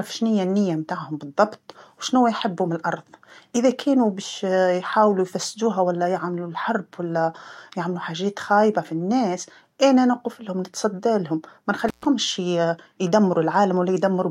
شني النيه متاعهم بالضبط، وشنوا يحبو من الأرض، إذا كانو باش يحاولو يفسدوها ولا يعملو الحرب ولا يعملو حاجات خايبه في الناس، أنا نوقفلهم نتصدالهم، ما نخليهمش يدمرو العالم ولا يدمرو